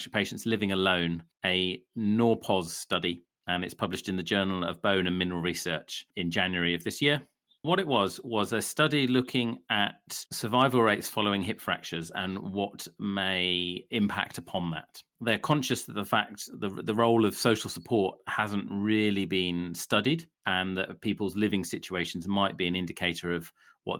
Patients Living Alone, a NOREPOS study. And it's published in the Journal of Bone and Mineral Research in January of this year. What it was was a study looking at survival rates following hip fractures and what may impact upon that. They're conscious that the fact the the role of social support hasn't really been studied, and that people's living situations might be an indicator of what